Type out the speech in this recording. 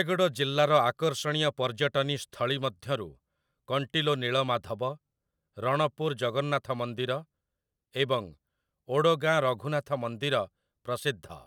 ନୟାଗଡ଼ ଜିଲ୍ଲାର ଆକର୍ଷଣୀୟ ପର୍ଯ୍ୟଟନୀ ସ୍ଥଳୀ ମଧ୍ୟରୁ କଣ୍ଟିଲୋ ନୀଳମାଧବ, ରଣପୁର ଜଗନ୍ନାଥ ମନ୍ଦିର, ଏବଂ ଓଡ଼ଗାଁ ରଘୁନାଥ ମନ୍ଦିର ପ୍ରସିଦ୍ଧ ।